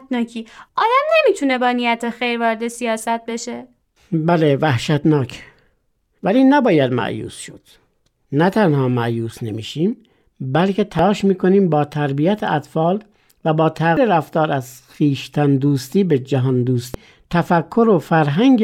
وحشتناکی آدم نمیتونه با نیت خیر وارد سیاست بشه بله وحشتناک ولی نباید معیوس شد نه تنها معیوس نمیشیم بلکه تلاش میکنیم با تربیت اطفال و با تغییر رفتار از خیشتن دوستی به جهان دوستی تفکر و فرهنگ